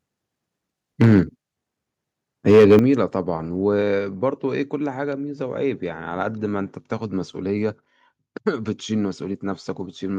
إمم، هي جميلة طبعا وبرضه ايه كل حاجة ميزة وعيب يعني على قد ما انت بتاخد مسؤولية بتشيل مسؤولية نفسك وبتشيل